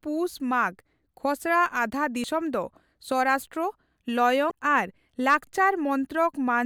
ᱯᱩᱥᱼᱢᱟᱜᱷ, ᱠᱷᱚᱥᱲᱟ ᱟᱫᱷᱟᱫᱤᱥᱚᱢ ᱫᱚ ᱥᱵᱚᱨᱟᱥᱴᱨᱚ, ᱞᱚᱭᱚᱝ ᱟᱨ ᱞᱟᱠᱪᱟᱨ ᱢᱚᱱᱛᱨᱚᱠ